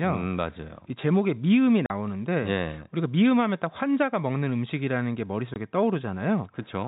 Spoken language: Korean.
음, 맞아요. 이 제목에 미음이 나오는데 예. 우리가 미음하면 딱 환자가 먹는 음식이라는 게 머릿속에 떠오르잖아요. 그렇죠.